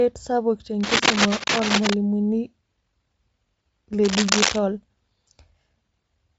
sapuk te nkisuma oo rmalimuni le digital